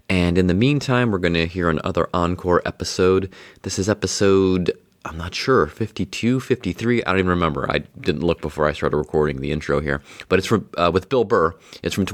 And in the meantime, we're going to hear another encore episode. This is episode I'm not sure, 52, 53. I don't even remember. I didn't look before I started recording the intro here. But it's from uh, with Bill Burr. It's from